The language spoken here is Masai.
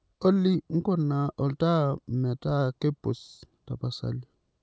olly nkuna olntaa metaa kapuz tapasali